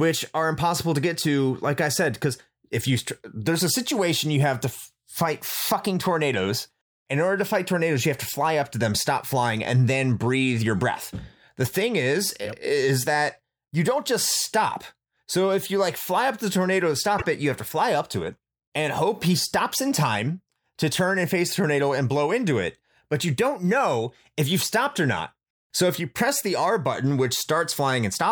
which are impossible to get to, like I said, because if you, there's a situation you have to f- fight fucking tornadoes. In order to fight tornadoes, you have to fly up to them, stop flying, and then breathe your breath. The thing is, yep. is that you don't just stop. So if you like fly up to the tornado to stop it, you have to fly up to it and hope he stops in time to turn and face the tornado and blow into it. But you don't know if you've stopped or not. So if you press the R button, which starts flying and stops